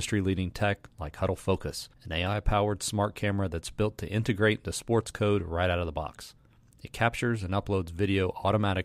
leading tech like Hudl Focus, an AI powered smart camera that's built to integrate the Sportscode right out of the box. It captures and uploads video automatically